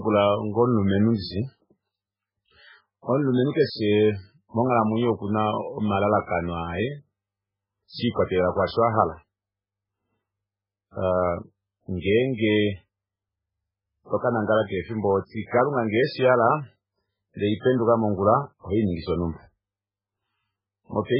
onga omulumenhu ndishi omulumenhu keshe monghalamwenyo okuna omalalakano aye shelikwatelela kwaasho ahala ngenge tokanangala keshe efimbo ohoti kalunga ngee eshihala ndee handi penduka mongula ohaningi shonumba mopaife